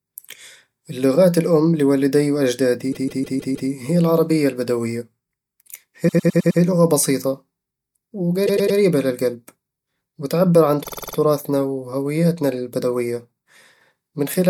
اللغات الأم لوالديّ وأجدادي هي العربية البدوية هي لغة بسيطة وقريبة للقلب، وتعبر عن تراثنا وهويتنا البدوية من خلالها